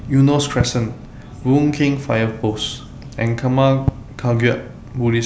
Eunos Crescent Boon Keng Fire Post and Karma Kagyud Buddhist